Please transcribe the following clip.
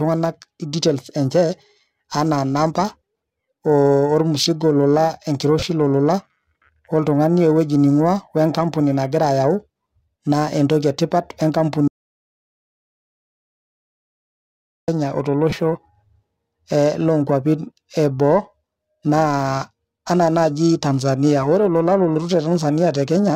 ltunganak enche anaa namba, wenkiroshi ololo oltungani ewoi naingua wenkampuni nagira ayau na entoki etipat lekenya otolosho onkwapi eboo anaa nai Tanzania ore olola olotu te Tanzania